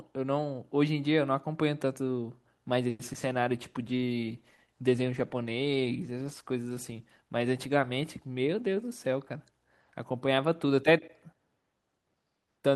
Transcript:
eu não, hoje em dia eu não acompanho tanto mais esse cenário tipo de desenho japonês, essas coisas assim. Mas antigamente, meu Deus do céu, cara. Acompanhava tudo, até